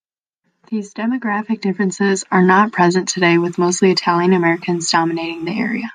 These demographic differences are not present today with mostly Italian-Americans dominating the area.